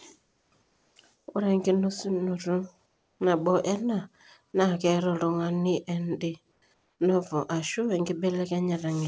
Ore enkinosunoto nabo ena naa keeta oltung'ani en de novo ashu enkibelekenyata